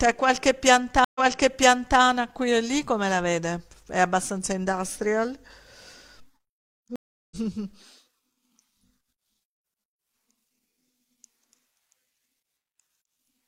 qualche piantana qui e lì come la vede? È abbastanza industrial?